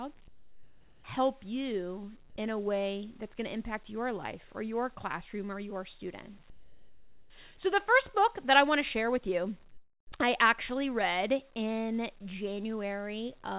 help you in a way that's going to impact your life or your classroom or your students. So, the first book that I want to share with you, I actually read in January